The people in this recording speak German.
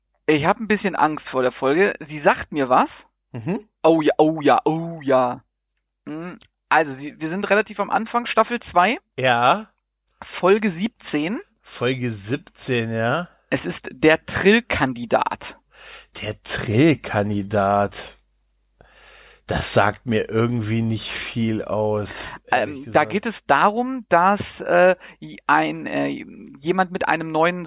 ich habe ein bisschen Angst vor der Folge. Sie sagt mir was, Mhm. Oh ja, oh ja, oh ja. Mhm. Also, wir sind relativ am Anfang, Staffel 2. Ja. Folge 17. Folge 17, ja. Es ist der Trill-Kandidat. Der Trill-Kandidat. Das sagt mir irgendwie nicht viel aus. Ähm, da geht es darum, dass äh, ein äh, jemand mit einem neuen